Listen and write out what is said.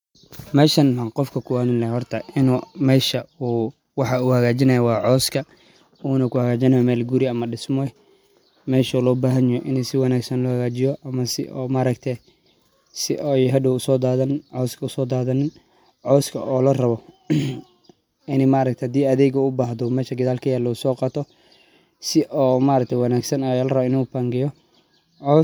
Meshan maxaa qofka kuwanini laha inu mesha waxu hagajini hayo waa coska coska oo la rabo adhega gadal kayalo oo